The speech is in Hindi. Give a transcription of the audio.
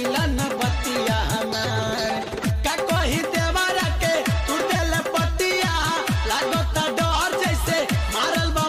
बतिया हमार का कही देवारा के तू पतिया डर जैसे मारल